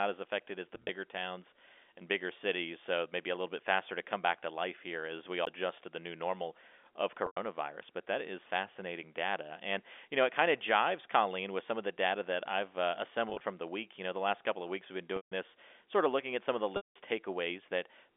as affected as the bigger towns and bigger cities. So maybe a little bit faster to come back to life here as we all adjust to the new normal of coronavirus. But that is fascinating data. And, you know, it kind of jives, Colleen, with some of the data that I've uh, assembled from the week. You know, the last couple of weeks we've been doing this, sort of looking at some of the latest takeaways that